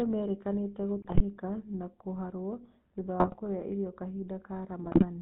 merĩkanĩte gũtahika na kũharũo thutha wa kũria irio kahinda ka Ramathani